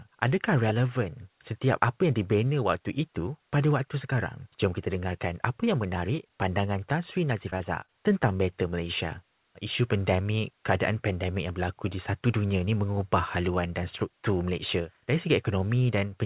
adakah relevan setiap apa yang dibina waktu itu pada waktu sekarang? Jom kita dengarkan apa yang menarik pandangan Tan Sri Nazir tentang Better Malaysia isu pandemik, keadaan pandemik yang berlaku di satu dunia ni mengubah haluan dan struktur Malaysia dari segi ekonomi dan